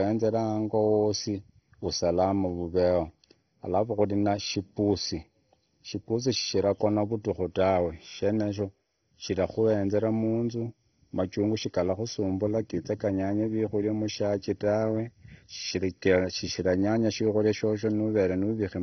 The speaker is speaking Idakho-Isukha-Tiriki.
ango oo usalama ureo, alafu kuri na shipusi, shipusi shiragona vuduku tawe shenesho, shirakuenzera munzu, machungu shigalakusumbura mushaji gizee ganyangevikuria mushaji tawe, shiranyango shikulia shosho nurere uriki